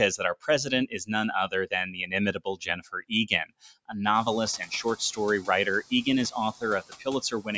is that our president is none other than the inimitable Jennifer Egan. A novelist and short story writer, Egan is author of the Pulitzer winning